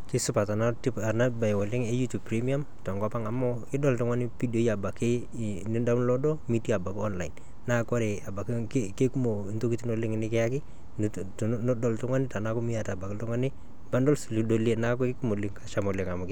kesupat ena e premium tenkop ang amu kedol oltungani apikaki nidownlodo nitii abaki online nakoree kebaiki ntokiting nikiyaki pedol oltungani teneaku miata bundles abaki nidolie neaku kumok likisham oleng amu